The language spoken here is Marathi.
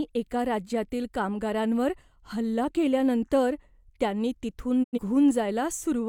एका राज्यातील कामगारांवर हल्ला केल्यानंतर त्यांनी तिथून निघून जायला सुरुवात